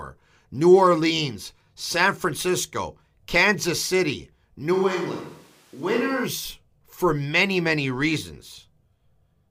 New Orleans, San Francisco, Kansas City, New England. Winners for many, many reasons.